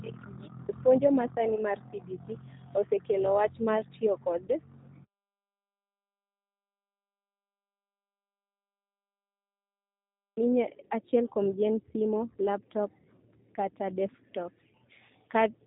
puonio masani mar CBC osekelo wach mar tiyo kod minya, achiel kuom gi en simu, laptop kata desktops